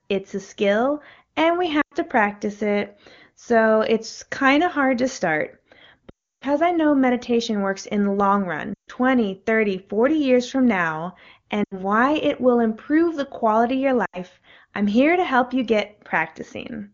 it's a skill and we have to practice it. So it's kind of hard to start. because I know meditation works in the long run, 20, 30, 40 years from now, and why it will improve the quality of your life, I'm here to help you get practicing.